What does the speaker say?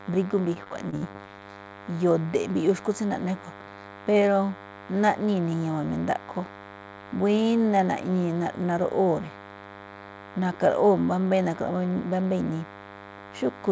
mbrígú mbijua̱ iꞌnii̱, yo̱de̱ꞌ mbiꞌyuu xu̱kú tsí naꞌne rúꞌkhuen. Pero naꞌnii̱ gia̱wa̱n me̱ndaꞌkho, buína̱ naroꞌoo̱ ne̱, na̱ka̱ raroꞌoo̱ mbámbá inii. Xúꞌkhuén